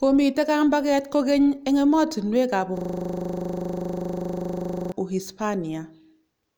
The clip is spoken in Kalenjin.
Komitei kambaget kokeny eng emotinwekab Uhispania .